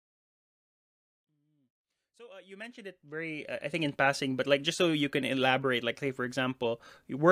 Mm. So uh, you mentioned it very, uh, I think, in passing, but like just so you can elaborate, like say, for example, you work